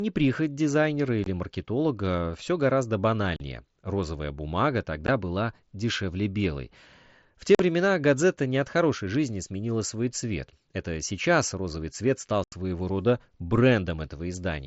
не прихоть дизайнера или маркетолога, все гораздо банальнее. Розовая бумага тогда была дешевле белой. В те времена газета не от хорошей жизни сменила свой цвет. Это сейчас розовый цвет стал своего рода брендом этого издания.